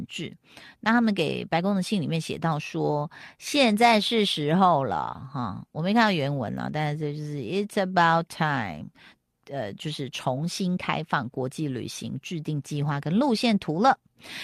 制。那他们给白宫的信里面写到说，现在是时候了哈。我没看到原文了，但是就是 it's about time，呃，就是重新开放国际旅行，制定计划跟路线图了。